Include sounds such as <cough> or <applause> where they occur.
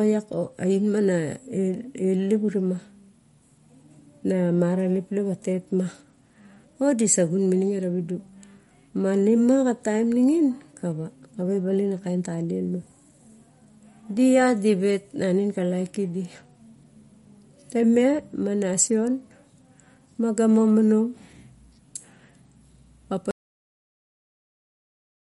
iak <hesitation> a oin ma na elelop ure maning. Na ma ra lelep a tet ma, o diaxun mininge ravidu. Mamina xab taem ningin kava, kava balin a kaen talien ma. Di iat di vet nagin ka iak kidi emet ma na sion maga momong nau ga